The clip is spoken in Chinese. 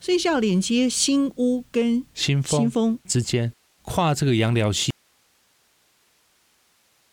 所以是要连接新屋跟新风新风之间，跨这个杨寮溪